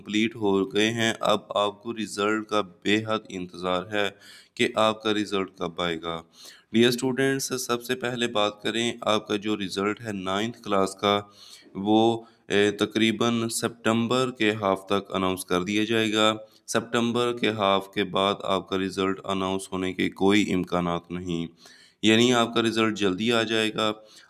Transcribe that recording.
complete हो गए हैं अब आपको रिज़ल्ट का बेहद इंतज़ार है कि आपका रिज़ल्ट कब आएगा डियर स्टूडेंट्स सबसे पहले बात करें आपका जो रिज़ल्ट है नाइन्थ क्लास का वो तकरीबन सितंबर के हाफ़ तक अनाउंस कर दिया जाएगा सितंबर के हाफ़ के बाद आपका रिज़ल्ट अनाउंस होने के कोई इम्कान नहीं यानी आपका रिज़ल्ट जल्दी आ जाएगा